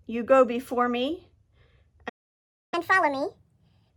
you go before me and follow me.